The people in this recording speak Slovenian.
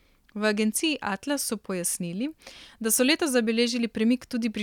V agenciji Atlas so pojasnili, da so letos zabeležili premik tudi pri